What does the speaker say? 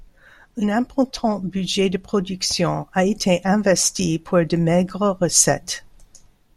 Un important budget de production a été investi pour de maigres recettes.